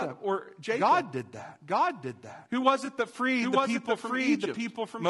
or Jacob? God did that. Who was it that freed the people from Egypt?